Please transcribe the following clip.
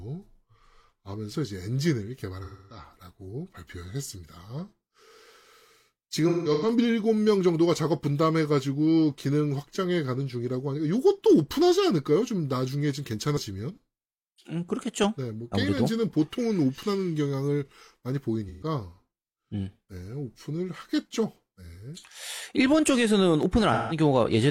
하면서 이제 엔진을 개발하고 있다라고 발표했습니다. 지금은 6, 7명 정도가 작업 분담해가지고 기능 확장해 가는 중이라고 하니까 이것도 오픈하지 않을까요? 좀 나중에 좀 괜찮아지면? 음, 그렇겠죠. 네, 뭐 게임 엔진은 보통은 오픈하는 경향을 많이 보이니까. 음. 네, 오픈을 하겠죠. 네. 일본 쪽에서는 오픈을 안 경우가 예전에